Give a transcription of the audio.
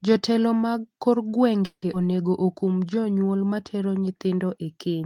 Jotelo mag kor gweng'e onego okum jonyuol matero nyithindo e keny